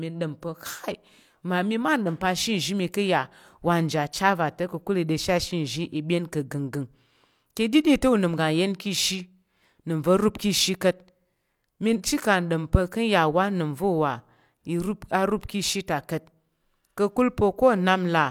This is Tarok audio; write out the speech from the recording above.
mi ɗom pa kai mmami ma ndem pa ashin zhi mi ka̱ ya wa nji acha va̱ta̱ ka̱kul i ɗa̱mshi ashe nzhi ibyen pa̱ gənggəng ka̱ ɗiɗi te unəm ga nya̱m ka̱ ishi nəm va̱ rup ka̱ shi ka̱t mi cika nɗom pa̱ ka̱ ya wa ani va̱ wa i rup a rup ka̱ shi ta ka̱t ka̱kul pa̱ ka̱ nnap là